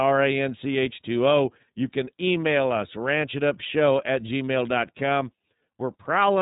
R A N C H 20. You can email us, ranchitupshow at gmail.com. We're prowling